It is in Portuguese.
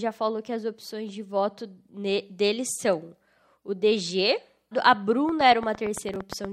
já falou que as opções de voto dele são o DG, a Bruna era uma terceira opção